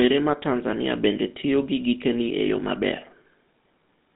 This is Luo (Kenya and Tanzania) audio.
Rawere ma Tanzania bende tiyo gi gikeni e yoo maber?